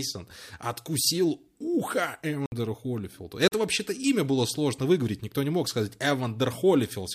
откусил ухо Эвандеру Холлифилду. Это вообще-то имя было сложно выговорить, никто не мог сказать Эвандер Холлифилд, все